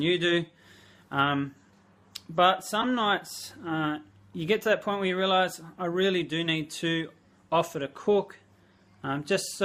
you do. Um, but some nights uh, you get to that point where you realize I really do need to offer to cook um, just so